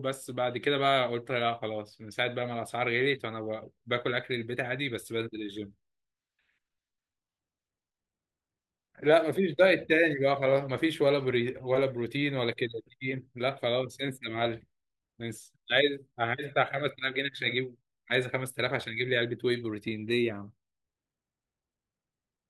بس بعد كده بقى قلت لا خلاص من ساعة بقى ما الأسعار غليت وأنا ب- باكل أكل البيت عادي بس بنزل الجيم لا مفيش دايت تاني بقى خلاص مفيش ولا بري ولا بروتين ولا كرياتين لا خلاص انسى يا معلم انسى عايز عايز بتاع 5000 جنيه عشان أجيب عايز 5000 عشان أجيب لي علبة واي بروتين دي يا عم